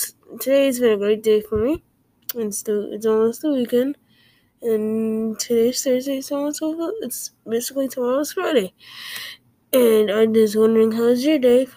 today's been a great day for me. It's, still, it's almost the weekend and today's Thursday, so It's basically tomorrow's Friday. And I'm just wondering how's your day? Put